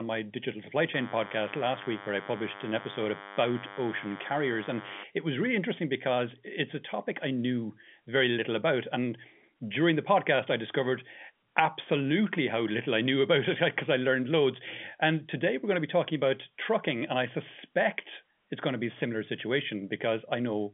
on my digital supply chain podcast last week where I published an episode about ocean carriers, and it was really interesting because it's a topic I knew very little about and during the podcast, I discovered absolutely how little I knew about it because I learned loads. And today we're going to be talking about trucking, and I suspect it's going to be a similar situation because I know